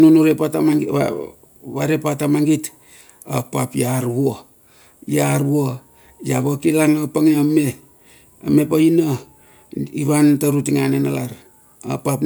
nunure pa ta mangit, vare pa ta mangit, apap iar vua, iar vua, ia vakilang a pange ame, mep aina ivan tar utinge a nanalar, a pap